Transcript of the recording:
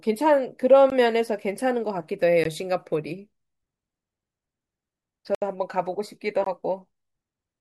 괜찮 그런 면에서 괜찮은 것 같기도 해요. 싱가포르이. 저도 한번 가보고 싶기도 하고.